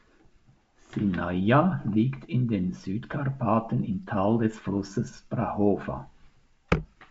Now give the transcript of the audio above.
Sinaia liegt in den Südkarpaten im Tal des Flusses Prahova.